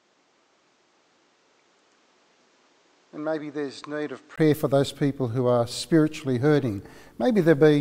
And maybe there's need of prayer for those people who are spiritually hurting. Maybe they'll be